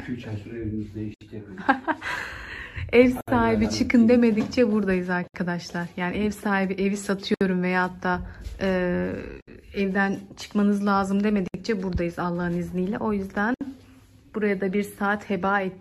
ev sahibi çıkın demedikçe buradayız arkadaşlar. Yani ev sahibi evi satıyorum veyahut da e, evden çıkmanız lazım demedikçe buradayız Allah'ın izniyle. O yüzden buraya da bir saat heba ettim